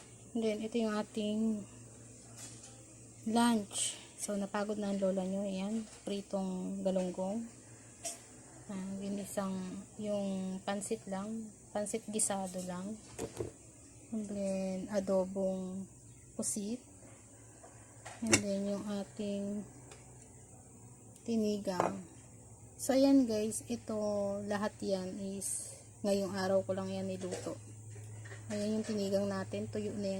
then ito yung ating lunch. So, napagod na ang lola nyo. Ayan, pritong galunggong. Uh, ginisang, yung pansit lang, pansit gisado lang. And then, adobong pusit. And then, yung ating tinigang. So, ayan guys, ito lahat yan is ngayong araw ko lang yan niluto ayan yung tinigang natin tuyo na yan